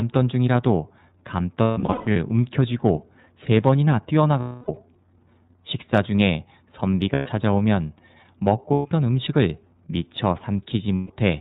감던 중이라도 감던 머리를 움켜쥐고 세 번이나 뛰어나갔고 식사 중에 선비가 찾아오면 먹고 있던 음식을 미처 삼키지 못해